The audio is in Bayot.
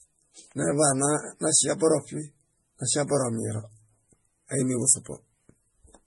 naḃanaŝiaboroṗi naŝiaboromiiro, aimiḃusupo.